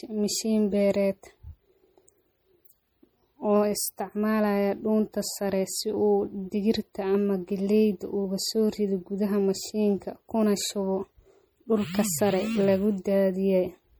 mishiin beereed oo isticmaalaya dhuunta sare si uu digirta ama dilayd uga soo rido gudaha mashiinka kuna shubo dhulka sare lagu daadiyey